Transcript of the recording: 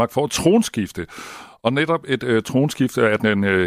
får tronskifte. Og netop et øh, tronskifte af den øh,